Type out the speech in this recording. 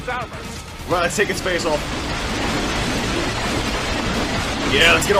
Right, let's take its face off. Yeah, let's get